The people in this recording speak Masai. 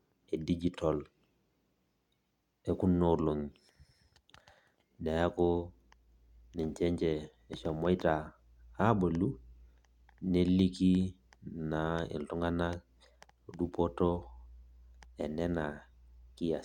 ee digital ekuna olongi neeku ninche ehomoite ninche abolu neleki naa iltung'ana dupoto enana kiasin